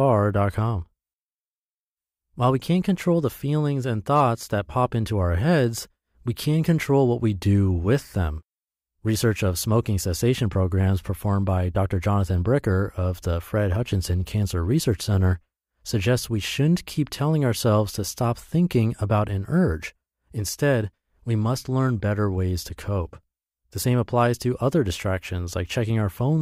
nirandfar.com. While we can't control the feelings and thoughts that pop into our heads, we can control what we do with them. Research of smoking cessation programs performed by Dr. Jonathan Bricker of the Fred Hutchinson Cancer Research Center suggests we shouldn't keep telling ourselves to stop thinking about an urge. Instead, we must learn better ways to cope. The same applies to other distractions like checking our phones